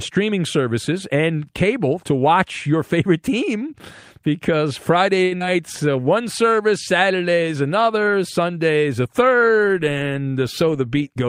streaming services and cable to watch your favorite team because Friday night's uh, one service, Saturday's another, Sunday's a third, and uh, so the beat goes